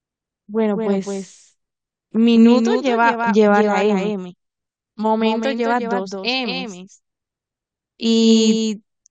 Bueno, pues minuto lleva, lleva la M, momento lleva dos Ms y